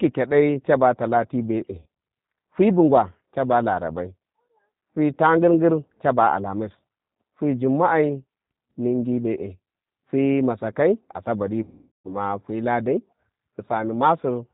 kikyadai, caba talati be`e fyi Bungwa Caba Larabai, fyi Tangir-hgir Caba Alhamis, fyi Juma`a ningi be`e fyi Masakai, Asabari gma fyi Ladai Ussani masir